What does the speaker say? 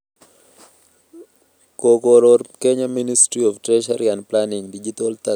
Kokooror Kenya Ministry of Treasury and Planning digital tax